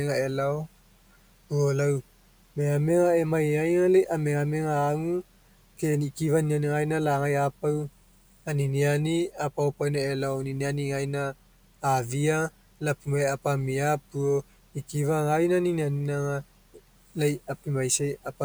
elao puo lau megamega emai e'ai aga lai amegamega agu ke gae ikifa ninianina gaina afia lapumai apamia puo ikifa kainai ninianina aga lai apumaisai